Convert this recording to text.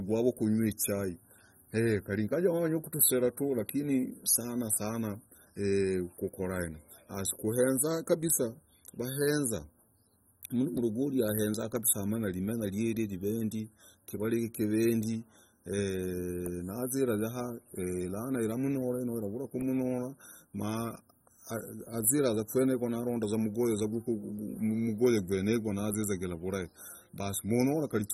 kwavoo kunywah ichai, eeeee. ingawajah wenywezaku tuserah tuu lakini sanaa sanah saana ukorah kii hasii vaezaa mnduu mlogoli haezaa kabisa vanduu waragoli niwanduu wanywezah kachai ku, eeeee chakukor mmmm, nimwimah gwaoo kunyuwa ichai lakini wanywahku vuserah tuu lakini sasa kukor ndiii kusana sana vaezah mnduu mlogoli haezaa mnduu mlogoli haezaa kabisa umanye kivarah kivendii naizilah hayaah laanah ilamunyolah no. ilavulah, kumnyolah, nazirah kwenegwo nalondah mg gweneugwoo na nazizigirah vulai basii nonyolah